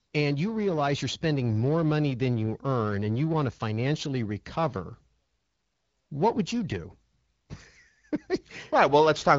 and you realize you're spending more money than you earn and you want to financially recover, what would you do? right. Well, let's talk